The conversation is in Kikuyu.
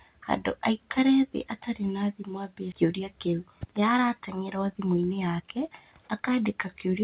handũ ha aikare thĩ atarĩ na thimũ ambe kĩũria kĩu, ye arateng'era thimũ-inĩ yake, akandĩka kĩũria